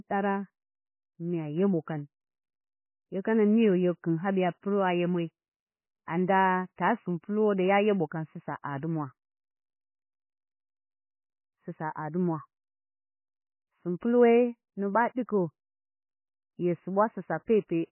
ɗara, mya yeɓo kan. hye kana niyo hye kɨn haɓye a pɨrǝ haa-yeɓwe, anda taa sunpuluwo dǝ ya yeɓwo kan, sɨsa aa dɨ mwa. sɨsa aa dɨ mwa. Sunpuluwe nǝ ɓa ɗɨkǝ, hye suɓwa sɨsa pepe,